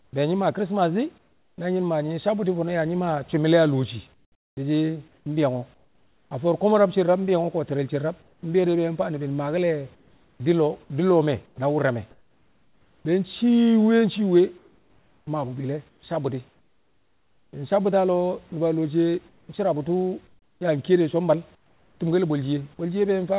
be nyi̱ maa christmas di̱ na nyi̱ ma di̱ nyi̱ sabu̱ti̱ fo̱no̱ yaa nyi̱ maa cuu mi̱le̱ a lo̱o̱ shii di̱ shi̱ mbi̱yo̱ko̱ a fo̱o̱r komo rab sher rab mbi̱yo̱ko mbi̱yo̱ de̱ be mfaake̱l ni̱bi̱ mmaake̱l le̱ di di lo̱o̱ me̱ na wur re̱ me̱ be ncii mwiye nci mwiye mmaa bu̱ bi̱i̱le̱ sabu̱ti̱ nsabu̱ti̱ a lo̱o̱ nu̱ba lo̱o̱ shiye nshira bu̱ tu̱u̱ yaa nkiye de̱ so̱ mbal tu̱mke̱l bwe̱l shiye, bwe̱l shiye be